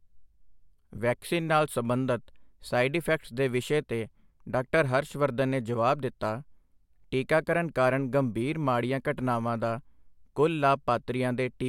vaccine ਨਾਲ ਸੰਬੰਧਤ side effects ਦੇ ਵਿਸ਼ੇ ਤੇ ਡਾਕਟਰ ਹਰਸ਼ ਵਰਧਨ ਨੇ ਜਵਾਬ ਦਿੱਤਾ, ਟੀਕਾਕਰਨ ਕਾਰਣ ਗੰਭੀਰ ਮਾਡ਼ੀਆਂ ਘਟਨਾਵਾਂ ਦਾ ਕੁੱਲ ਲਾਭਪਾਤਰੀਆਂ ਦੇ